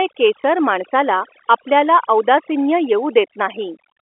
केसर माणसाला आपल्याला औदासिन्य येऊ देत नाही.